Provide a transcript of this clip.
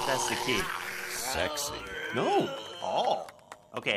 that's the key. Sexy. No! Oh. Okay,